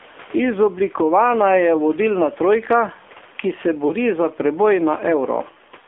Izoblikovana je vodilna trojka, ki se bori za preboj na Euro.